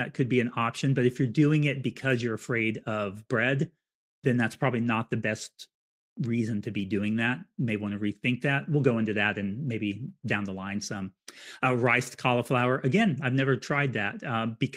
that could be an option. But if you're doing it because you're afraid of bread, then that's probably not the best reason to be doing that. May want to rethink that. We'll go into that and maybe down the line some. Uh, cauliflower. Again, I've never tried that uh, because